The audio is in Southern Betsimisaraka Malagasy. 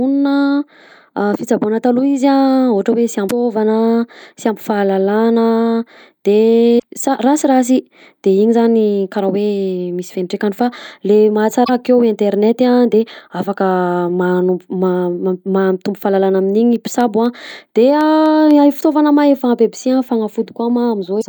a fitsaboana taloha izy a ohatra hoe sy fitaovana sy ampy fahalalana de sa- rasirasy de iny zany karaha hoe misy fetraikany fa le mahatsara akeo internet a de afaka ma- ma- mampitombo fahalalana amin'ny iny mpisabo a de a ny fitaovana ma efa ampy aby si fanafody ko ma amizao isan